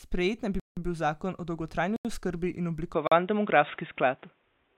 Sprejet naj bi bil zakon o dolgotrajni oskrbi in oblikovan demografski sklad.